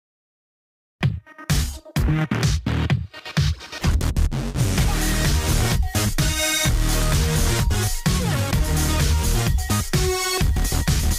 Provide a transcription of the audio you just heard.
Thank you.